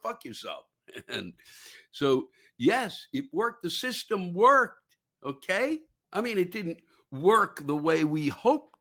fuck yourself And so, yes, it worked. The system worked. Okay. I mean, it didn't work the way we hoped